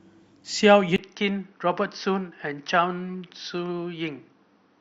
Seow Yit Kin Robert Soon and Chong Siew Ying